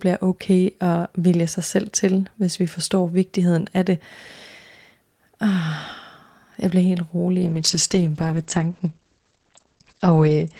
bliver okay at vælge sig selv til, hvis vi forstår vigtigheden af det. Ah, jeg bliver helt rolig i mit system bare ved tanken. Og øh,